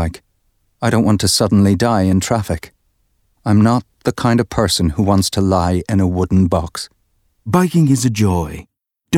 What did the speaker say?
I don't want to suddenly die in traffic. I'm not the kind of person who wants to lie in a wooden box. Biking is a joy.